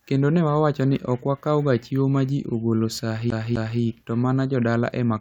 Kendo ne wawacho ni ok wakawga chiwo ma ji ogolo saa yik to mana jodala ema